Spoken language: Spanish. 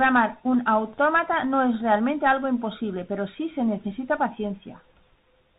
Programar un autómata no es realmente algo imposible, pero sí se necesita paciencia.